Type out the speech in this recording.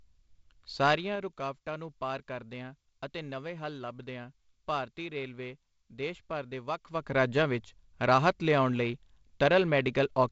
ਸਾਰੀਆਂ ਰੁਕਾਵਟਾਂ ਨੂੰ ਪਾਰ ਕਰਦੀਆਂ ਅਤੇ ਨਵੇਂ ਹੱਲ ਲੱਭਦੀਆਂ, ਭਾਰਤੀ ਰੇਲਵੇ ਦੇਸ਼ ਭਰ ਦੇ ਵੱਖ-ਵੱਖ ਰਾਜਾਂ ਵਿੱਚ ਰਾਹਤ ਲਿਆਉਣ ਲਈ ਤਰਲ ਮੈਡੀਕਲ